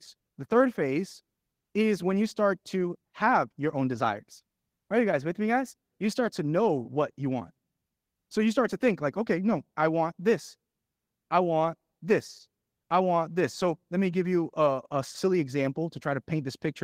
The third phase is when you start to have your own desires. Are you guys with me, guys? You start to know what you want. So you start to think, like, okay, no, I want this. I want this. I want this. So let me give you a, a silly example to try to paint this picture,